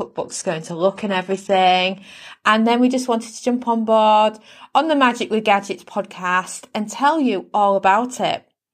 cookbook's going to look and everything. And then we just wanted to jump on board on the Magic with Gadgets podcast and tell you all about it.